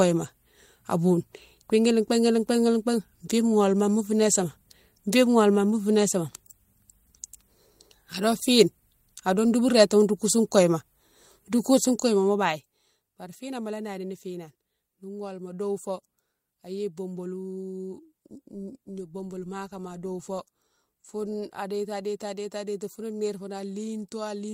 kouye ma, abou pékili pékéli pékili pé fine gholma an moufinésema, fine gholma an moufinésema ado fine, ado doubou rétamo nro kousou kouye ma, nro kousou kouye ma mo baye bari finan mola nadini finan gholma do fo ayéye bobolo bobolou makama ado fo foune a déti adéti adéti adéti foune nire foune a lito